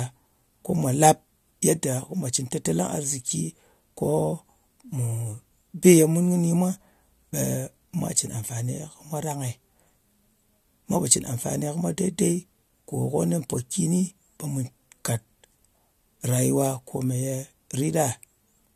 ko mwa lap yedda ko mwa cɨn tatali arziki, ko mù bi ye mu kɨni mwa ɓe mwa cɨn amfani kɨ mwa rang-e. Mwa po cɨn anfani kɨ mwa deidei ko ne ko mpòkinɨ ɓe mù kàt rayuwa ko ye rit ɗa.